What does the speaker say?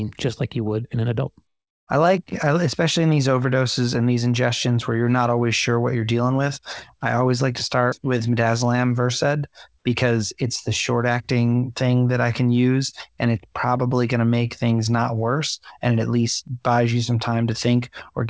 just like you would in an adult. I like, especially in these overdoses and these ingestions where you're not always sure what you're dealing with. I always like to start with midazolam Versed because it's the short acting thing that I can use, and it's probably going to make things not worse, and it at least buys you some time to think or